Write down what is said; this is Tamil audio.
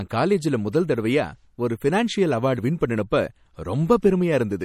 காலேஜ்ல முதல் தடவயா ஒரு ஃபினான்ஷியல் அவார்ட வின் பண்ணுனப்ப ரொம்பப் பெருமையா இருந்தது